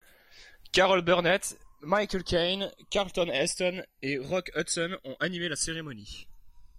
Carol Burnett, Michael Caine, Charlton Heston et Rock Hudson ont animé la cérémonie.